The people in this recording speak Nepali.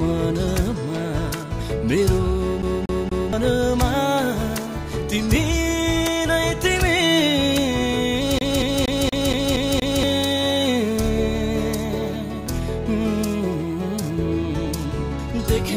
मनमा मेरो देखे